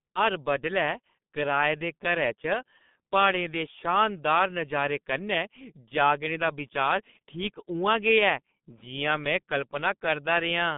हर बडलै कराए दे घरै च प्हाड़ें दे शानदार नजारे कन्नै जागने दा बिचार ठीक उʼआं गै ऐ जिʼयां में कल्पना करदा रेहा